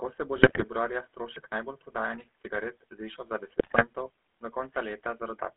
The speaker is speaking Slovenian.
Tako se bo že februarja strošek najbolj prodajanih cigaret zvišal za deset centov, do konca leta za dodatnih